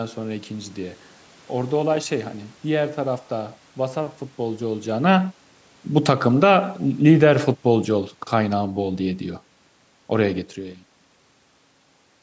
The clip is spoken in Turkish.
sonra ikinci diye. Orada olay şey hani diğer tarafta vasat futbolcu olacağına bu takımda lider futbolcu ol kaynağın bol diye diyor. Oraya getiriyor yani.